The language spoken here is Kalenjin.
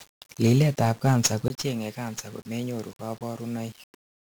lilet ab cancer kochengei cancer komenyoru kabarunoik